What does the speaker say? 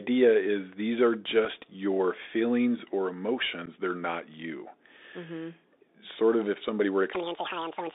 idea is these are just your feelings or emotions, they're not you. Mm-hmm. Sort of if somebody were to come in here and say, Hi, I'm so and